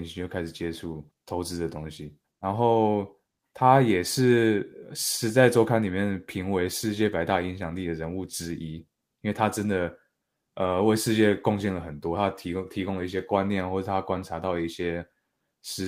轻就开始接触投资的东西。然后他也是《时代周刊》里面评为世界百大影响力的人物之一，因为他真的呃为世界贡献了很多，他提供提供了一些观念，或者他观察到一些。时